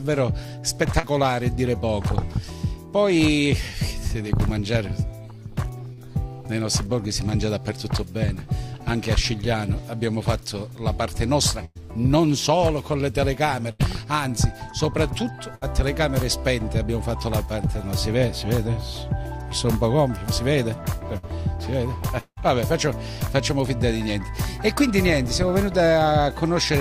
davvero spettacolare, dire poco. Poi, si devo mangiare, nei nostri borghi si mangia dappertutto bene anche a Scigliano abbiamo fatto la parte nostra non solo con le telecamere anzi soprattutto a telecamere spente abbiamo fatto la parte nostra si vede, si vede? sono un po' compio, si vede? si vede? Eh, vabbè, faccio, facciamo finta di niente. E quindi niente, siamo venuti a conoscere